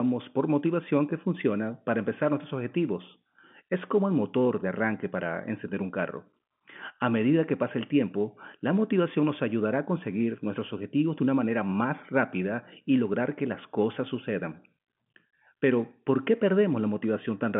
actuamos por motivación que funciona para empezar nuestros objetivos. Es como el motor de arranque para encender un carro. A medida que pasa el tiempo, la motivación nos ayudará a conseguir nuestros objetivos de una manera más rápida y lograr que las cosas sucedan. Pero, ¿por qué perdemos la motivación tan